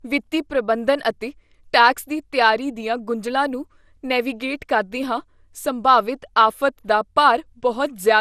ਵਿੱਤੀ ਪ੍ਰਬੰਧਨ ਅਤੇ ਟੈਕਸ ਦੀ ਤਿਆਰੀ ਦੀਆਂ ਗੁੰਝਲਾਂ ਨੂੰ ਨੇਵੀਗੇਟ ਕਰਦੇ ਹਾਂ, ਸੰਭਾਵਿਤ ਆਫ਼਼ਤ ਦਾ ਭਾਰ ਬਹੁਤ